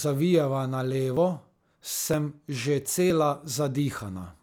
zavijeva na levo, sem že cela zadihana.